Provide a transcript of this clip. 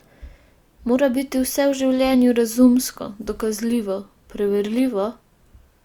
Mora biti vse v življenju razumsko, dokazljivo, preverljivo?